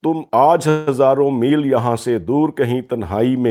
ਤੂੰ ਆਜ ਹਜ਼ਾਰੋਂ ਮੀਲ ਯਹਾਂ ਸੇ ਦੂਰ ਕਹੀਂ ਤਨਹਾਈ